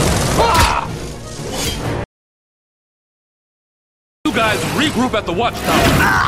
Ah! You guys regroup at the watchtower.